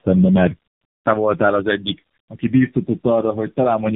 eszembe, mert te voltál az egyik, aki bíztatott arra, hogy talán mondjuk